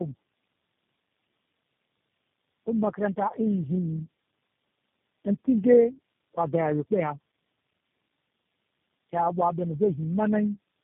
n makaranta nyi zhni nyin, n twuge kwa ga yawye kpeya, ya ɓwa ɓo nubwo zhni manai,